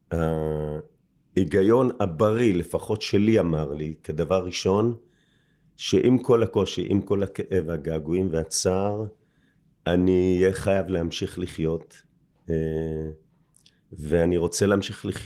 וה... הבריא, לפחות שלי אמר לי, כדבר ראשון, שעם כל הקושי, עם כל הכאב, הגעגועים והצער, אני אהיה חייב להמשיך לחיות, אה, ואני רוצה להמשיך